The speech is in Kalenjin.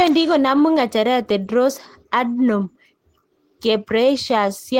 Wendi konamu ngecheret Tedros Adhanom Ghebreyesus